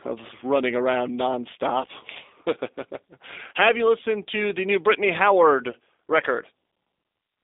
of running around nonstop. Have you listened to the new Brittany Howard record?